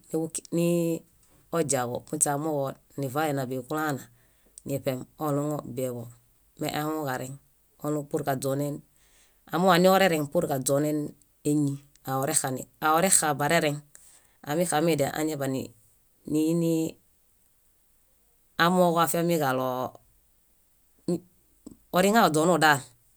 nii oźaho muśe amooġo nivale náḃe kulaana niṗem oɭuŋon? Bieḃo. Me ahaŋuġareŋ oɭum pur kaźonen, amooġo anorereŋ pur kaźonen éñii aorexan aorexaḃarereŋ. Amixamidia niini amooġo afiamiġaɭo oriŋale oźonudaal.